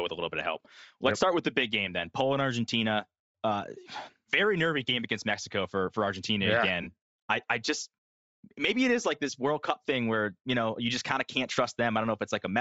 with a little bit of help. Let's yep. start with the big game then. Poland, Argentina. Uh, very nervy game against Mexico for for Argentina yeah. again. I I just maybe it is like this World Cup thing where you know you just kind of can't trust them. I don't know if it's like a